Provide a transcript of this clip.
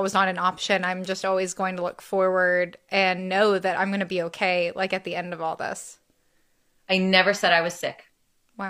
was not an option? I'm just always going to look forward and know that I'm going to be okay, like at the end of all this? I never said I was sick. Wow.